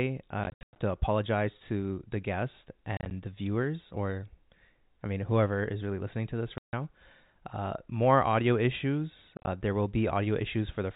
uh, I just have to apologize to the guest and the viewers, or I mean, whoever is really listening to this now. Uh, more audio issues. Uh, there will be audio issues for the